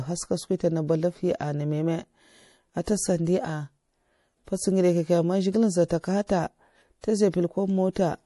nhaskada nsuntè na mbuzlèvhiyasata ana mè mè antè sa ndiya ah ah mpèts ngidè nh kyèk nkyè man zhigilèan ntèkahya ntèzshè npèl nkwob muta